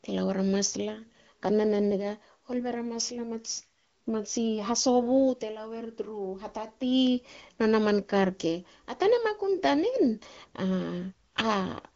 Tela wora masla. kannan a niga. hol bera masla. mats mats hasobu kela wen tru hatati. nona manka rke. Tana makum tanen. a